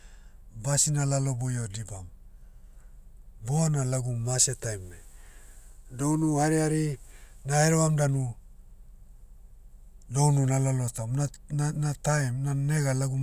basina lalo boio dibam, bona lagu mase taim nai. Dounu harihari, na herevam danu, dounu na laloa taum na- na- na taim, na nega lagu